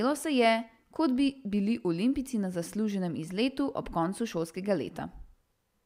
se je, kot bi bili olimpijci na zasluženem izletu ob koncu šolskega leta.